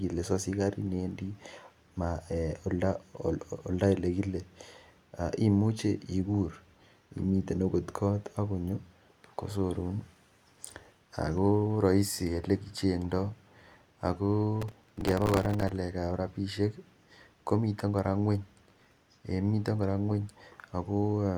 ile siosich karit newendii um oldo elekile imuchi ikur imiten akot kot akonyo kosorun ih ako roisi elekichengdoo ako ngeba kora ng'alek ab rapisiek ih komiten kora ng'weny, miten kora ng'weny ako